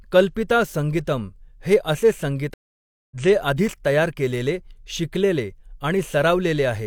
कल्पिता संगीतम हे असे संगीत जे आधीच तयार केलेले, शिकलेले आणि सरावलेले आहे.